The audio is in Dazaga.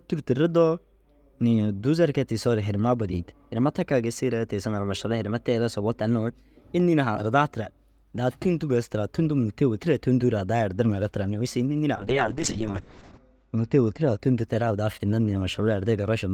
tûrtu ridoo inii dûuzer kee tiisoore hirimaa bôdoyintig. Hirimaa te kee gisiire mašallaha hirime tee re soboo tani nuu înna haanirdaa tira daa tûntu bes tira tûntu mûto ye wôtiree tûntuu raa daa yerdirŋare tira. Nuŋu sîgin nu înii na haanirdi yaar dîsi jiŋa mûto ye wôtiree tûnti teraa daa finir ni mašallaha erdir garašnir